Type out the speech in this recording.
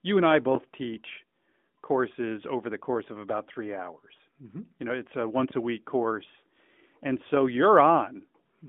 You and I both teach courses over the course of about three hours. Mm-hmm. You know, it's a once a week course, and so you're on